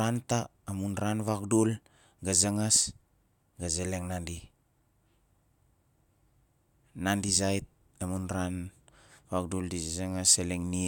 ran ta- amun ran vagdul ga zangas ga zeleng nandi nandi zait amun ran vagdul di zazangas seleng